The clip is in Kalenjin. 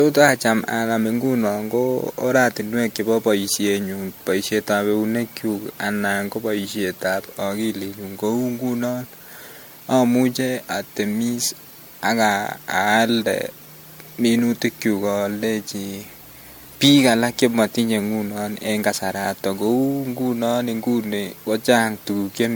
acham anam ngunon ko oratinwek chebo boishenyun boishetab eunekyuk anan ko boishetab okilinyun kouu ngunon amuche atemis ak aalde minutikyuk oldechi biik alak chemotinye ngunon en kasarato, kouu en ngunon nguni kochang tukuk chemii